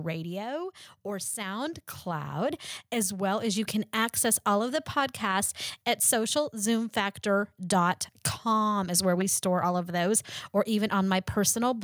Radio or SoundCloud, as well as you can access all of the podcasts at socialzoomfactor.com is where we store all of those, or even on my personal